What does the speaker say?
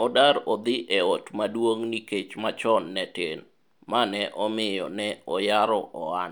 odar odhi e ot maduong' nikech machon ne tin, mane omiyo ne oyaro ohande